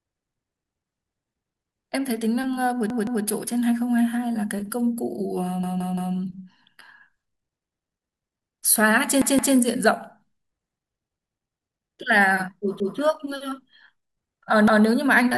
Em thấy tính năng ờ, vượt trội trên 2022 là cái công cụ ờ, xóa trên diện rộng. Tức là hồi trước ờ, nếu như mà anh đã